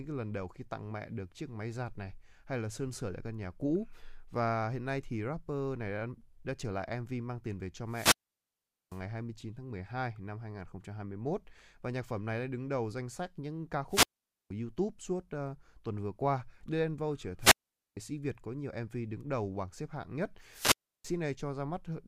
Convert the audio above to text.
cái lần đầu khi tặng mẹ được chiếc máy giặt này hay là sơn sửa lại căn nhà cũ và hiện nay thì rapper này đã đã trở lại MV Mang tiền về cho ngày 29 tháng 12 năm 2021 và nhạc phẩm này đã đứng đầu danh sách những ca của YouTube suốt uh, tuần vừa qua. Dylan Vau trở sĩ Việt có nhiều MV đứng đầu bảng xếp hạng nhất này cho ra mắt